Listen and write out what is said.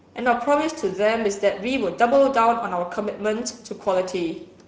and our promise to them is that we will double down on our commitment to quality